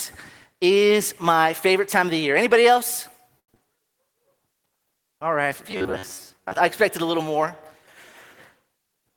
is my favorite time of the year. Anybody else? All right, a few of us. I, I expected a little more.